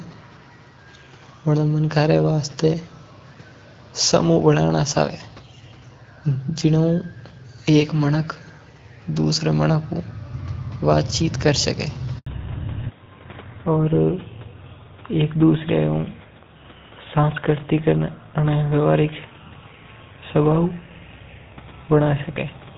मानका रे हरू समूह बनाना जोईजे जिणे हु एक मानक दुसरे मानक हु वात करी साके और प्रेम भाव वड़ा साके।